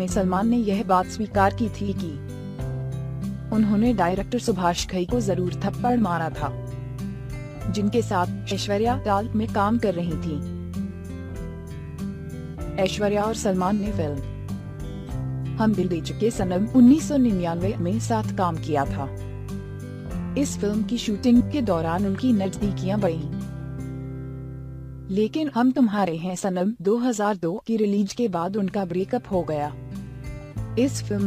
सलमान ने यह बात स्वीकार की थी कि उन्होंने डायरेक्टर सुभाष खई को जरूर थप्पड़ मारा था जिनके साथ ऐश्वर्या दाल में काम कर रही थी ऐश्वर्या और सलमान ने फिल्म हम दिल दे चुके सनम 1999 में साथ काम किया था इस फिल्म की शूटिंग के दौरान उनकी नजदीकियां बढ़ी लेकिन हम तुम्हारे हैं सनम 2002 की रिलीज के बाद उनका ब्रेकअप हो गया इस फिल्म